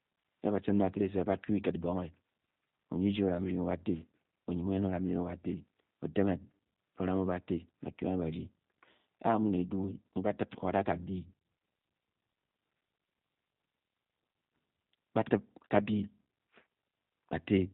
e'ba'chin bakere bá kyu kiket kibongé onyiji oram byiring onyimen oram byiring ba tyi o'tyep émén o'ram o' ba-tyi ba-ku anyi ba kyi ka'amu né edu'u nyi ba'tum kabyi ba' tyi